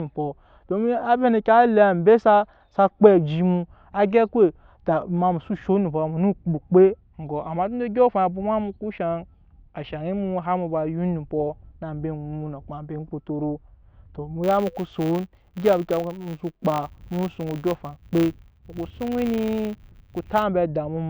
onumpɔ don mu ya avɛ endeke á le ambe sa kpɛ aji mu á gyɛp kawai da ma mu xso sho onumpɔ ma mu no kpo okpe egɔ amaa tunda odyɔ afaŋ bwoma mu eŋke shaŋ a shari mu har mu ba ya onumpɔ na ambe eŋu á kpa embe okpotoro tɔ mu ya mu ko son egya mu soo kpa mu suŋ odyɔŋ afaŋ okpe mu ko suŋ ni ko tap ambe ada mu